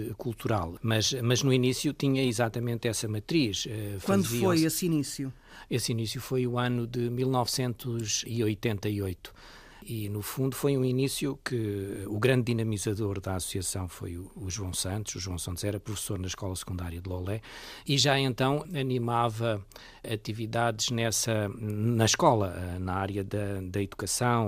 cultural. Mas, mas no início tinha exatamente essa matriz. Eh, Quando foi esse início? Esse início foi o ano de 1988. E, no fundo, foi um início que eh, o grande dinamizador da associação foi o, João Santos. O João Santos era professor na Escola Secundária de Lolé e já então animava atividades nessa, na escola, eh, na área da, da educação